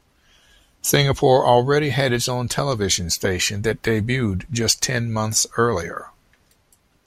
Singapore already had its own television station that debuted just ten months earlier.